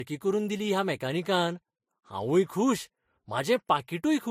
करून दिली ह्या मॅकॅनिकान. हांवूंय खूश, म्हाजें पाकिटूय